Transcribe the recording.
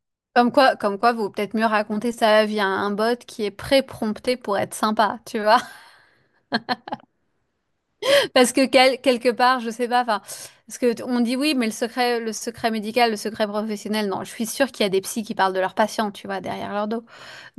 Comme quoi, comme quoi, vaut peut-être mieux raconter sa vie à un bot qui est pré-prompté pour être sympa, tu vois? Parce que quel- quelque part, je sais pas, enfin, parce que t- on dit oui, mais le secret, le secret médical, le secret professionnel, non, je suis sûre qu'il y a des psys qui parlent de leurs patients, tu vois, derrière leur dos.